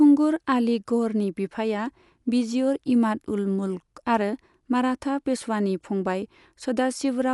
राजखुंगुर आली गौहरनि बिफाया विजियर इमाद उल मुल्क आरो मराथा पेशवानि फंबाइ सदाशिवराव